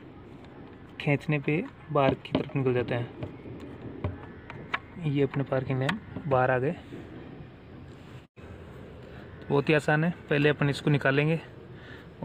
खींचने पे बाहर की तरफ निकल जाते हैं ये अपने पार्किंग लैम्प बाहर आ गए बहुत ही आसान है पहले अपन इसको निकालेंगे